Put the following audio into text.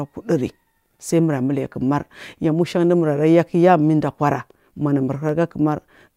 kuduri sai mul ya kumar ya mushan dumur ara ya kuya min da kwara manamur kuraga kumar